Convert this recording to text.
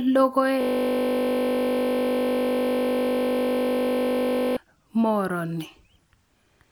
logoekmache moroni